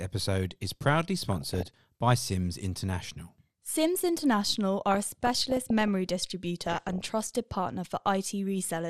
episode is proudly sponsored by Simms International. Simms International are a specialist memory distributor and trusted partner for IT resellers,